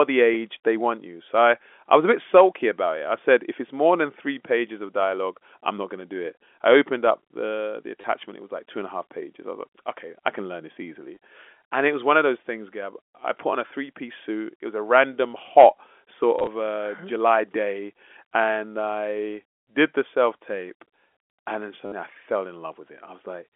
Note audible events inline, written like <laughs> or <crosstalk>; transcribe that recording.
the age. They want you. So I, I was a bit sulky about it. I said, if it's more than three pages of dialogue, I'm not going to do it. I opened up the, the attachment. It was like two and a half pages. I was like, okay, I can learn this easily. And it was one of those things, Gab. I put on a three piece suit. It was a random hot sort of a <laughs> July day. And I did the self tape. And then suddenly I fell in love with it. I was like,